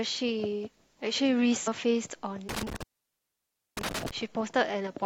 she actually resurfaced on she posted an